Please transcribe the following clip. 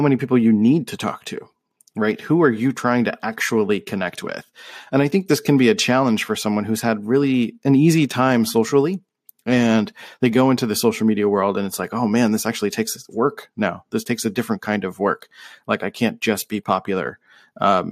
many people you need to talk to right who are you trying to actually connect with and i think this can be a challenge for someone who's had really an easy time socially and they go into the social media world and it's like oh man this actually takes work now this takes a different kind of work like i can't just be popular um,